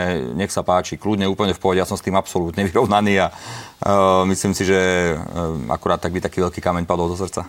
nech sa páči, kľudne, úplne v pohode, ja som s tým absolútne vyrovnaný a uh, myslím si, že uh, akurát tak by taký veľký kameň padol do srdca.